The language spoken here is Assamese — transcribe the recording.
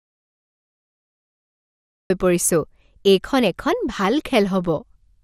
হৈ পৰিছোঁ! এইখন এখন ভাল খেল হ'ব।